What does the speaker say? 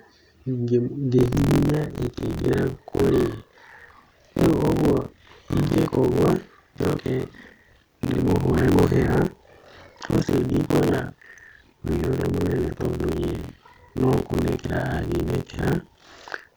ngĩhihinya ĩkĩingĩra kũrĩwe. Rĩu ũguo ingĩka ũguo, njoke ndĩmũhoye mũhera, ũcio ndikuona wĩũndũ mũnene, tondũ yee nokũndekera angĩndekera,